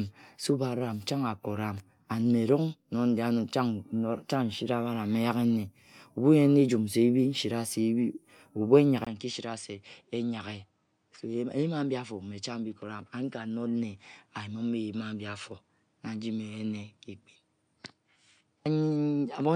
so bharam chang akoram, and mme erong nong ndi ano, chang nora, chang nsira bharam nyaghe nne. Ebhu nyen ejum ne ebhi. nsi-ra se ebhi, ebhu enyaghe. nki sira se enyaghe. Eyim abhi-afo me chang bikoram. and nka not nne ayium eyim ambi-afo me chang bhikoram and nka not nne ayimm eyim abiafo na nji mme nyene ka ekpin. khi abhon-nyen